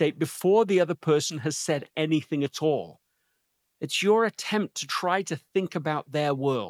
before the other person has said anything at all. It's your attempt to try to think about their world,